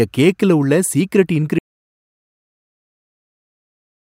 கேக்ல உள்ள secret ingredient